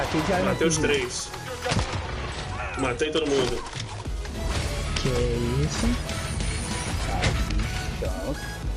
de arma Matei os três. Matei todo mundo. Que é isso? Então.